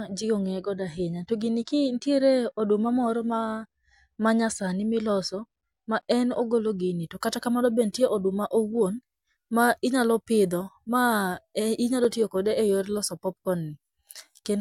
ji ong'eye godo ahinya. To gini ki nitiere oduma moro ma, ma nyasani miloso ma en ogolo gini. To kata kamano be nitie oduma owuon ma inyalo pidho ma ei nyalo tiyo kode eyor loso popcorn, kendo